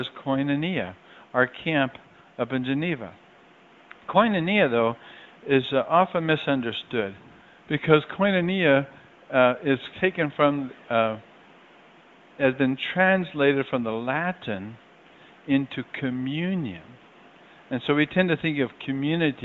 is koinonia, our camp up in Geneva. Koinonia, though, is uh, often misunderstood because koinonia uh, is taken from, uh, has been translated from the Latin into communion. And so we tend to think of community